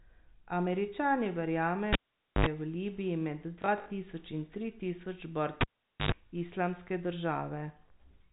Američani verjamejo, je v Libiji med dva tisoč in tri tisoč borcev Islamske države.